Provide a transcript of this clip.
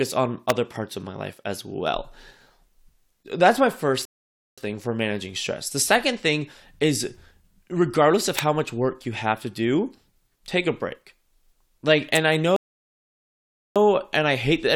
on other parts of my life as well. That's my first thing for managing stress. The second thing is regardless of how much work you have to do, take a break like and i know and i hate and